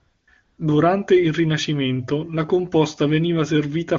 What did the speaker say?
Durante il Rinascimento, la composta veniva servita